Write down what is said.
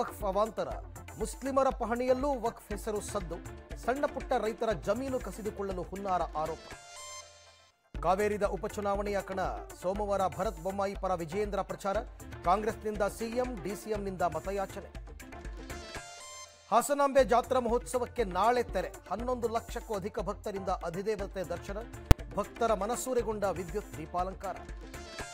ವಕ್ಫ್ ಅವಾಂತರ ಮುಸ್ಲಿಮರ ಪಹಣಿಯಲ್ಲೂ ವಕ್ಫ್ ಹೆಸರು ಸದ್ದು ಸಣ್ಣಪುಟ್ಟ ರೈತರ ಜಮೀನು ಕಸಿದುಕೊಳ್ಳಲು ಹುನ್ನಾರ ಆರೋಪ ಕಾವೇರಿದ ಉಪಚುನಾವಣೆಯ ಕಣ ಸೋಮವಾರ ಭರತ್ ಬೊಮ್ಮಾಯಿ ಪರ ವಿಜಯೇಂದ್ರ ಪ್ರಚಾರ ಕಾಂಗ್ರೆಸ್ನಿಂದ ಸಿಎಂ ಡಿಸಿಎಂನಿಂದ ಮತಯಾಚನೆ ಹಾಸನಾಂಬೆ ಜಾತ್ರಾ ಮಹೋತ್ಸವಕ್ಕೆ ನಾಳೆ ತೆರೆ ಹನ್ನೊಂದು ಲಕ್ಷಕ್ಕೂ ಅಧಿಕ ಭಕ್ತರಿಂದ ಅಧಿದೇವತೆ ದರ್ಶನ ಭಕ್ತರ ಮನಸೂರೆಗೊಂಡ ವಿದ್ಯುತ್ ದೀಪಾಲಂಕಾರ